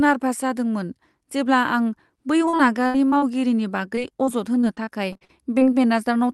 nervous जादोंमोन जेब्ला आं बै अनागारि मावगिरिनि बागै अजद होनो थाखाय बेंक मेनेजारनाव